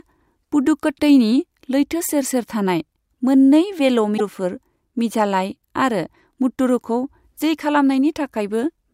पुदुकट्टईनि लैथो सेर सेर थानाय मोन्नै 'वेल' मिरुफोर, मिझालाई आरो मुत्तुरुखौ जै खालामनायनि थाखायबो